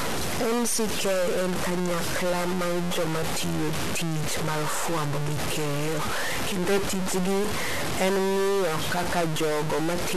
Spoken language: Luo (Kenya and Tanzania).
MCK en kanyakla mar jo matiyo tich mar fwambo gi keyo. Kendo tijgi en ng'iyo kaka jogo matimo